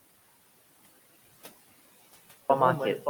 I don't see for markets